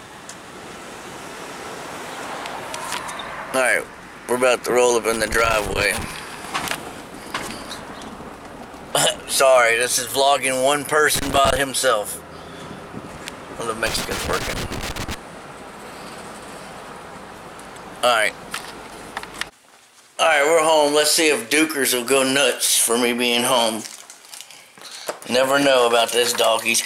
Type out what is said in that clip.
Alright, we're about to roll up in the driveway. Sorry, this is vlogging one person by himself. Well, the Mexican's working. Alright. Alright, we're home. Let's see if Dukers will go nuts for me being home. Never know about this dog. He's